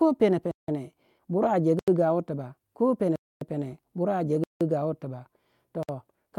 kana pene pene bur a jegu gauru tiba. Toh